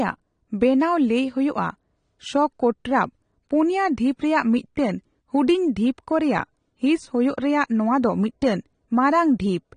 ᱨᱮᱭᱟᱜ ᱵᱟᱱᱟᱱ ᱞᱟᱹᱭ ᱦᱳᱭᱳᱜᱼᱟ ᱥᱚᱠᱳᱴᱨᱟᱣ, ᱯᱩᱱᱭᱟᱹ ᱰᱷᱤᱯ ᱨᱮᱭᱟᱜ ᱢᱤᱫᱴᱟᱝ ᱦᱩᱰᱤᱧ ᱰᱷᱤᱯ ᱠᱚ ᱨᱮᱭᱟᱜ ᱦᱤᱸᱥ ᱦᱳᱭᱳᱜ ᱨᱮᱭᱟᱜ ᱱᱚᱣᱟ ᱫᱚ ᱢᱤᱫᱴᱟᱝ ᱢᱟᱨᱟᱝ ᱰᱷᱤᱯ ᱾